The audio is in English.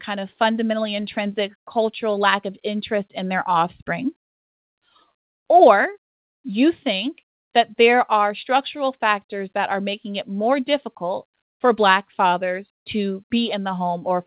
kind of fundamentally intrinsic cultural lack of interest in their offspring, or you think that there are structural factors that are making it more difficult for black fathers to be in the home or